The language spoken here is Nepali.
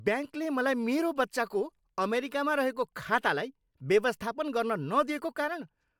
ब्याङ्कले मलाई मेरो बच्चाको अमेरिकामा रहेको खातालाई व्यवस्थापन गर्न नदिएको कारण